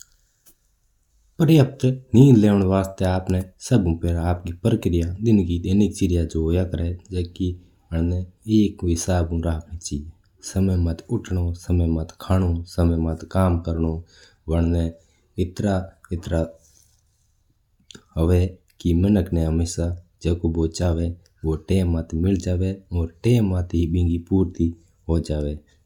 बड़िया निन्द लेवण वास्ता आपणा सभू पहला दिन की दैनिकचर्या होया करा है जिणा एक हिसाब ऊ राखणी चवा। समय मात उठणो समय मात खाना समय मात कम करणो वन्न ना। मिनक जू चीज चवा विन्ना वो चीज टाईम मात मिल जवा और टाईम मात ही भिक्की पूर्ति हू जवा उन